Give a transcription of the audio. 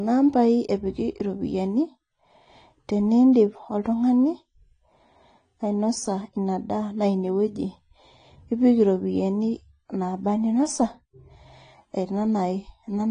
kuna ambai epiki iropiani tenindip oltung'ani ainosa ina daa na ine wueji ipik iropiani nabaa anaa ininosa, ena